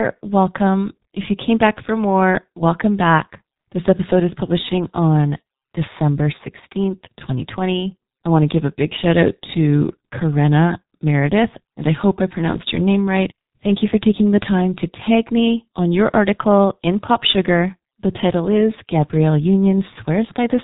welcome. If you came back for more, welcome back. This episode is publishing on December 16th, 2020. I want to give a big shout out to Karenna Meredith, and I hope I pronounced your name right. Thank you for taking the time to tag me on your article in Pop Sugar. The title is Gabrielle Union Swears by This